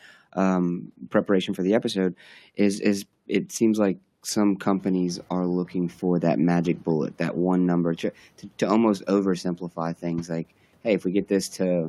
um, preparation for the episode, is is it seems like some companies are looking for that magic bullet, that one number to, to, to almost oversimplify things. Like, hey, if we get this to